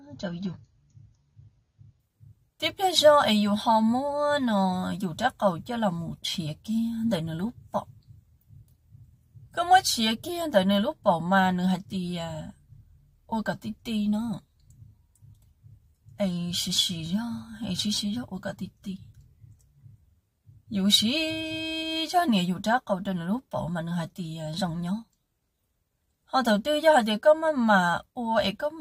trời dục tiếp theo do ấy dù họ mua nó dù chắc cầu cho là một chìa kia để nửa lúc bỏ có một chìa kia để nửa lúc bỏ mà nửa hạt tì à ô cả tí tí nữa ai xì xì ra ấy xì xì ra ô cả tí tí dù xì cho nhiều dù chắc cầu cho nửa lúc bỏ mà nửa hạt tì à, rồng nhau họ đầu tư cho họ thì có mà mà ua ấy có mà